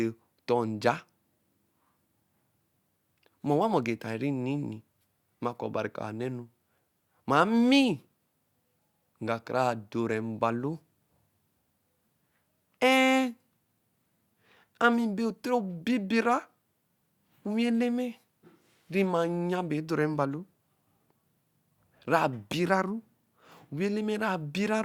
ɔtɔɔ nja. Mɛ owamɔ egeta ri nini mma ka obari kɔ ananɛ mɛ ami nga kara dore mbalo. Err, ami mbɛ toro abibira onwi Eleme rɛ ma ya bɛ eforɛ mbalo ra biraru, onwi Eleme ra-biraru.